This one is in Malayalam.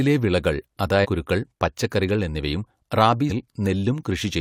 വിളകൾ, അതായത് എണ്ണക്കുരുക്കൾ, പച്ചക്കറികൾ എന്നിവയും റാബി നെല്ലും കൃഷി